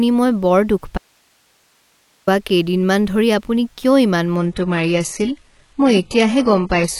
মই বৰ দুখ যোৱা কেইদিনমান ধৰি আপুনি কিয় ইমান মনটো মাৰি আছিল মই এতিয়াহে গম পাইছোঁ।